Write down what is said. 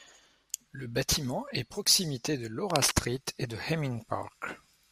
Le bâtiment est proximité de Laura Street, et de Hemming Park.